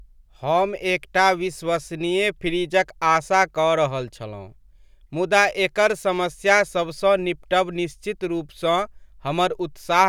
हम एकटा विश्वसनीय फ्रिजक आशा कऽ रहल छलहुँ, मुदा एकर समस्या सबसँ निपटब निश्चित रूपसँ हमर उत्साहकेँ